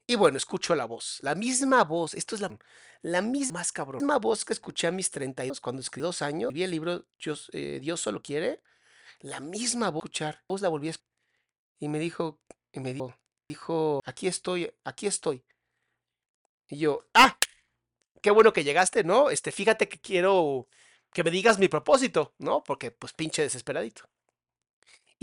Y bueno, escucho la voz, la misma voz, esto es la más cabrón, la misma voz que escuché a mis 32 años cuando escribí el libro Dios, eh, Dios solo quiere, la misma voz la volví a escuchar. Y me dijo, y me dijo, aquí estoy, aquí estoy. Y yo, ah, qué bueno que llegaste, ¿no? Este, fíjate que quiero que me digas mi propósito, ¿no? Porque pues pinche desesperadito.